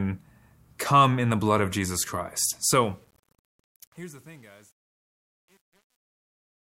come in the blood of Jesus Christ. So here's the thing, guys. If you're not getting anything